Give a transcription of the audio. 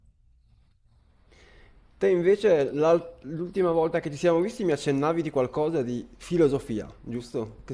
Te invece l'al- l'ultima volta che ci siamo visti mi accennavi di qualcosa di filosofia, giusto? Che